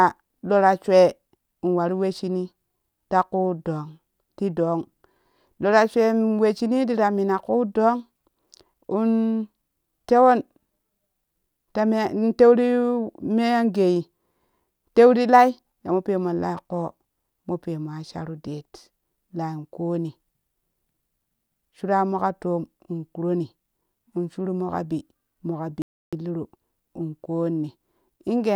loraswee in wari we shu nui ta kut dong ti dong lora sween we shuni tira mina kut dong tewon ta me an in teuri me an geyi teuri lai yamo pemon lau ƙoo moo pemo wa sharu def lain koni shura mooka tom in kurani in shurmoo ka bii morka bii illiru in konni ingena